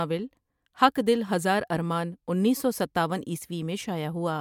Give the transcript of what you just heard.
novel ہک دل ہزار ارمان انیس سو ستاون عیسوی میں شائع ہوا